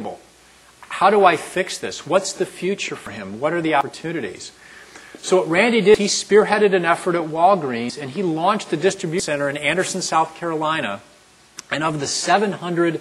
How do I fix this? What's the future for him? What are the opportunities? So, what Randy did he spearheaded an effort at Walgreens and he launched a distribution center in Anderson, South Carolina. And of the 700